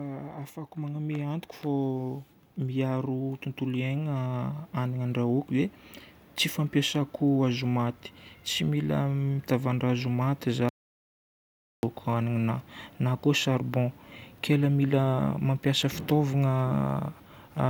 ahafahako magnamia antoka fô miaro tontolo iainana hanigna andrahoako dia tsy fampiasako hazo maty. Tsy mila mitavandra hazo maty za andrahoako hanignanahy, na koa charbon. Ke le mila mampiasa fitaovagna